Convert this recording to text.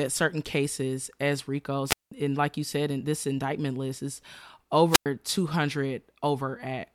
at certain cases as ricos and like you said in this indictment list is over 200 over acts